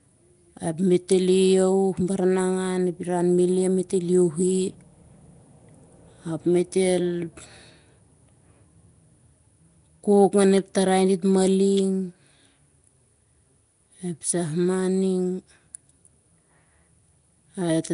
ap met el iaiauh baranangan. Ep tarai dit maling. Ep sah mah ning.